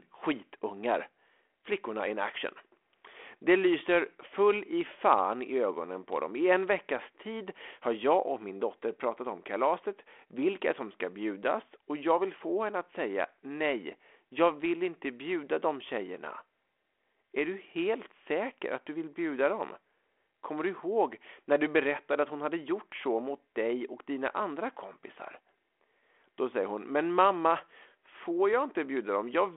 skitungar, flickorna in action. Det lyser full i fan i ögonen på dem. I en veckas tid har jag och min dotter pratat om kalaset, vilka som ska bjudas och jag vill få henne att säga nej, jag vill inte bjuda de tjejerna. Är du helt säker att du vill bjuda dem? Kommer du ihåg när du berättade att hon hade gjort så mot dig och dina andra kompisar? Då säger hon, men mamma, får jag inte bjuda dem? Jag